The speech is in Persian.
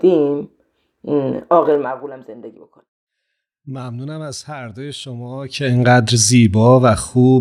مادیم عاقل معقولم زندگی بکنم ممنونم از هر دوی شما که اینقدر زیبا و خوب